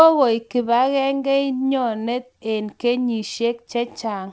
kogoeng kipagengeinyonet en kenyisieg chechang